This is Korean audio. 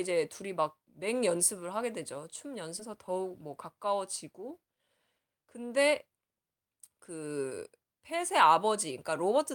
이제 둘이 막 맹 연습을 하게 되죠. 춤 연습을 하면서 더욱 뭐 가까워지고. 근데 그 펫의 아버지, 그러니까 로버트